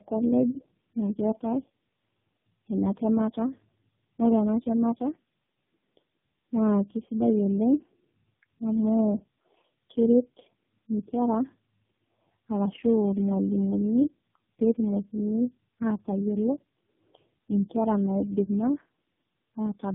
college naa keetae ena temeta naa ore ena temeta na kisidai oleng' amu keret inkera arashu irmalimuni peetumokini atayiolo inkera naidima